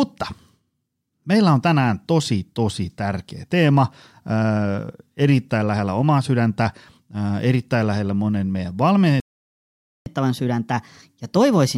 Mutta Meillä on tänään tosi, tosi tärkeä teema, äh, erittäin lähellä omaa sydäntä, äh, erittäin lähellä monen meidän valmennettavan sydäntä, ja toivoisin,